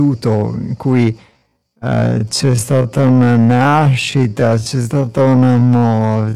vissuto, in cui eh, c'è stata una nascita, c'è stata una morte,